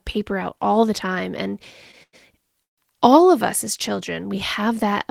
paper out all the time and all of us as children, we have that